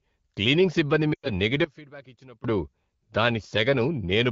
cleaning సిబ్బంది negative feedback ఇచ్చినప్పుడు దాని సెగను నేను